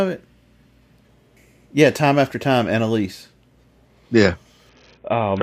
of it? Yeah, time after time, Annelise. Yeah. Oh